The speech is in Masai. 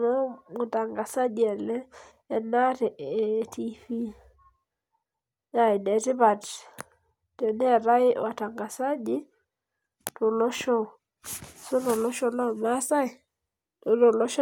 mtangazaji ena, eh tv. Naa enetipat teneetae watangazaji tolosho ashu to losho lormasae otolosho